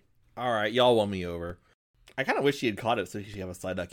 All right, y'all won me over. I kind of wish she had caught it so she could have a Psyduck